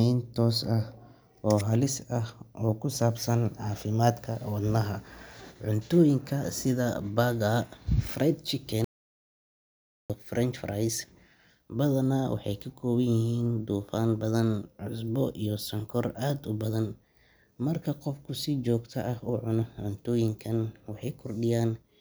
toos ah oo halis ah oo ku saabsan caafimaadka wadnaha. Cuntooyinkaas sida burger, fried chicken, french fries badanaa waxay ka kooban yihiin dufan badan, cusbo iyo sonkor aad u badan. Marka qofku si joogto ah u cuno cuntooyinkan, waxay kordhiyaan